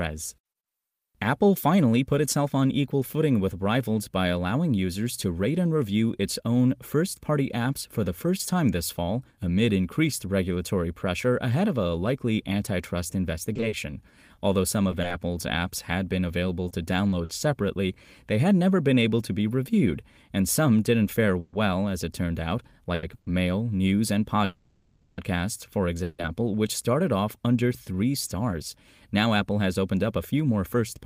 Perez. Apple finally put itself on equal footing with rivals by allowing users to rate and review its own first party apps for the first time this fall amid increased regulatory pressure ahead of a likely antitrust investigation. Although some of Apple's apps had been available to download separately, they had never been able to be reviewed, and some didn't fare well, as it turned out, like mail, news, and podcasts, for example, which started off under three stars. Now Apple has opened up a few more first